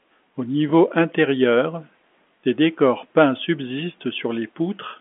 Au niveau intérieur, des décors peints subsistent sur les poutres